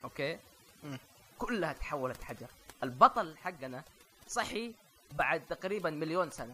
اوكي م. كلها تحولت حجر البطل حقنا صحي بعد تقريبا مليون سنه